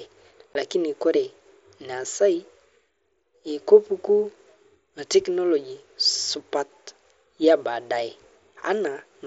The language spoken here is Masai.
lakini kore neesai ekepuku technology supat ebaadaye ana